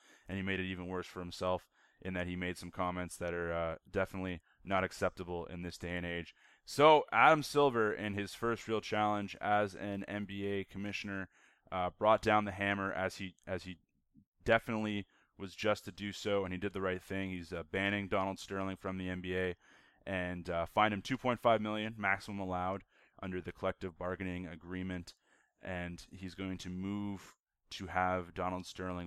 and he made it even worse for himself in that he made some comments that are uh, definitely not acceptable in this day and age. So Adam Silver, in his first real challenge as an NBA commissioner, uh, brought down the hammer as he as he definitely was just to do so, and he did the right thing. He's uh, banning Donald Sterling from the NBA and uh, fined him 2.5 million maximum allowed under the collective bargaining agreement and he's going to move to have Donald Sterling